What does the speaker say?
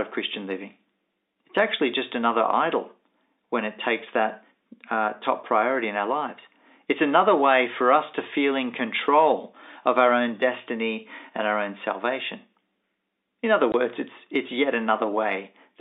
of Christian living. It's actually just another idol when it takes that uh, top priority in our lives. It's another way for us to feel in control of our own destiny and our own salvation. In other words, it's, it's yet another way